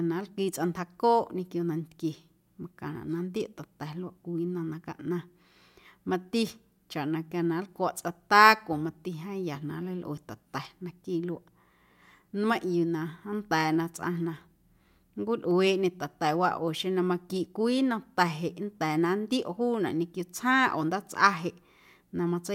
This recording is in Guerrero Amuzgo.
na nlquii tsꞌaⁿ ntjaacooꞌ ñequio nantquie macaⁿnaꞌ na nntioꞌ ta̱ta̱ luaꞌ cwii nnom na caꞌnaⁿ mati chaꞌ na quia na nlcwaꞌ tsꞌaⁿ taco mati jeeⁿ ya na nleilꞌue ta̱ta̱ naquiiꞌ luaꞌ nmeiⁿꞌ yuu na nnda̱a̱ na tsꞌaⁿ na nncolꞌueeꞌñe ta̱ta̱waꞌ oo xeⁿ na maquiꞌ cwii nnom ta̱ jeꞌ nnda̱a̱ na nntioꞌ juunaꞌ ñequio tsjaaⁿꞌ oo ndaatsꞌa jeꞌ na